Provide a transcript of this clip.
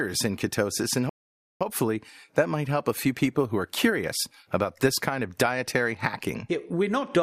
in ketosis. And hopefully, that might help a few people who are curious about this kind of dietary hacking. Yeah, we're not